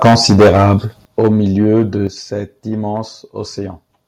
considérable au milieu de cet immense Océan.